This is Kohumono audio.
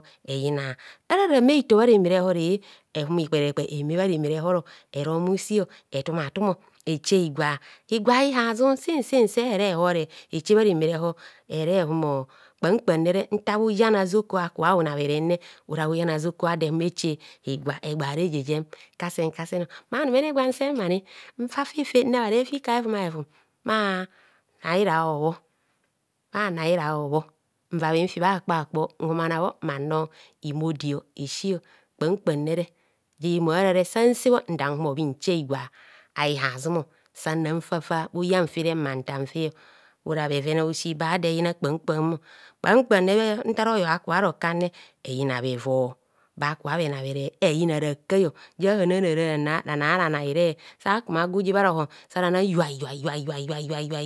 eyina arara me hito bhareme rehor, ehumo ikperekpe eme bhareme re hor ero bhu si etum a tum eche higwa, higwa a bhiha zum sin sin se he horo eche bhare rehor ere humor kpam kpam nta bhu yan a'zoko aka bhun abherem ora bhuya azoko ado ehumo eche higwa egbe a’ reje jem kasen kasen ma anumene gwan semani n fafife nnebhare fe ika hevum a’ hevum bha naira hobho bha naira hobho nva bhin fi bha kpa kpor nhumana bho mmanro imodesi kpam kpamne ji moi san sebho ndan humo bhin ere higwa a’ bhi hazum sanan fafa bhu yan fere mman tan fe ora bhe ven a'osi ba do eyina kpam kpam kpam kpam nta ro yor aka ro kane eyina bhe ba ka bhenabhere, eyina ra kai ja hararara bhanabhanai sa kuma gu je bha ro hon sarana yuai yuai yuai yuai yuai